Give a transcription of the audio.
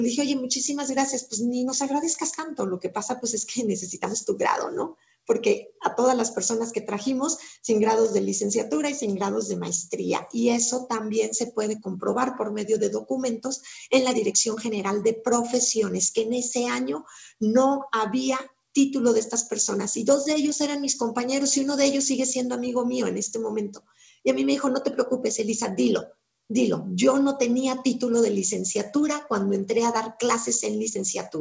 le dije, oye, muchísimas gracias, pues ni nos agradezcas tanto, lo que pasa pues es que necesitamos tu grado, ¿no? Porque a todas las personas que trajimos sin grados de licenciatura y sin grados de maestría, y eso también se puede comprobar por medio de documentos en la Dirección General de Profesiones, que en ese año no había título de estas personas y dos de ellos eran mis compañeros y uno de ellos sigue siendo amigo mío en este momento. Y a mí me dijo, no te preocupes, Elisa, dilo, dilo. Yo no tenía título de licenciatura cuando entré a dar clases en licenciatura,